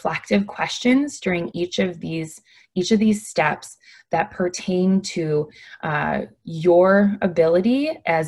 reflective questions during each of these each of these steps that pertain to uh, your ability as